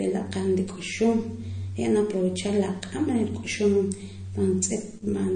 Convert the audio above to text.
nrila' qa' nrik'uxum nrib'an aprovechar la aq'ab' reh nrik'uxum juntz'ip